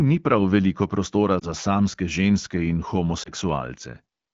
ni prav veliko prostora za samske ženske in homoseksualce.